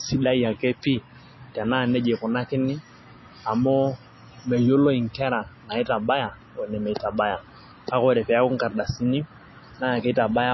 sidai ake pi tenaa nejia ikunakini amu meyioloi inkera naitabaya onemeitabaya, kake ore peaku inkardasini naa kitabaya